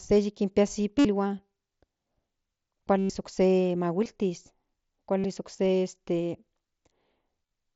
se yi kinpia se pilhuan kuali okse mahuiltis kuali okse